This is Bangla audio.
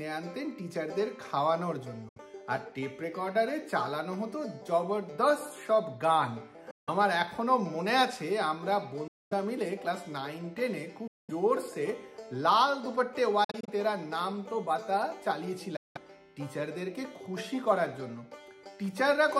আনতেন টিচারদের খাওয়ানোর জন্য আর টেপ রেকর্ডারে চালানো হতো জবরদস্ত সব গান আমার এখনো মনে আছে আমরা বন্ধুরা মিলে ক্লাস নাইন টেনে খুব জোরসে লাল দুপাট্টে ওয়ালি তেরা নাম তো বাতা চালিয়েছিলাম টিচারদেরকে খুশি করার জন্য টিচাররা